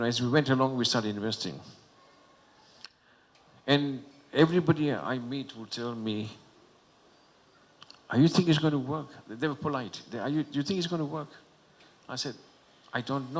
as we went along, we started investing. And Everybody I meet will tell me, Are you think it's going to work? They were polite. They, are you, do you think it's going to work? I said, I don't know,